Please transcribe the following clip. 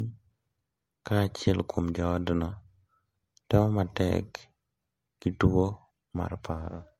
ka achiel kuom jo otno temo matek gi tuwo mar paro, .